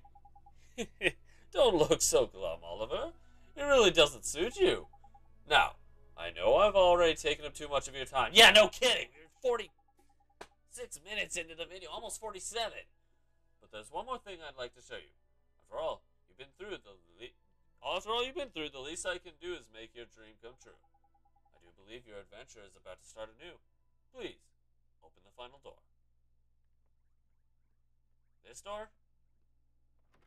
Don't look so glum, Oliver. It really doesn't suit you. Now, I know I've already taken up too much of your time. Yeah, no kidding. We're 46 minutes into the video, almost 47. But there's one more thing I'd like to show you. After all, You've been through the le- after all you've been through, the least I can do is make your dream come true. I do believe your adventure is about to start anew. Please, open the final door. This door?